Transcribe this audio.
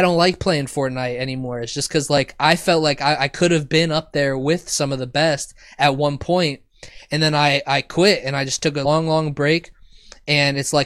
don't like playing Fortnite anymore. It's just because like I felt like I, I could have been up there with some of the best at one point, and then I I quit and I just took a long long break, and it's like